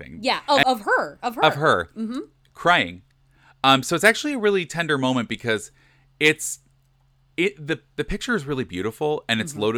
thing. Yeah, of, and of, of her, of her, of her, mm-hmm. crying. Um, so it's actually a really tender moment because it's it the the picture is really beautiful and it's mm-hmm. loaded